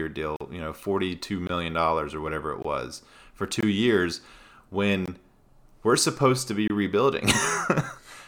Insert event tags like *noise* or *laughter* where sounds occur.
deal, you know, 42 million dollars or whatever it was for 2 years when we're supposed to be rebuilding. *laughs*